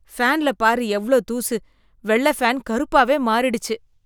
ஃபேன்ல பாரு எவ்ளோ தூசு, வெள்ளை ஃபேன் கருப்பாவே மாறிடுச்சு.